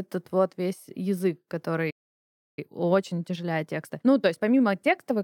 этот вот весь язык, который очень утяжеляет тексты. Ну, то есть, помимо текстовой